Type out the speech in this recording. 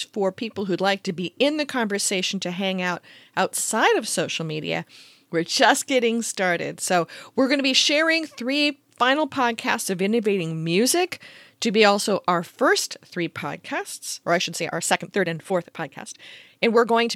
for people who'd like to be in the conversation to hang out outside of social media we're just getting started. So, we're going to be sharing three final podcasts of innovating music to be also our first three podcasts, or I should say our second, third, and fourth podcast. And we're going to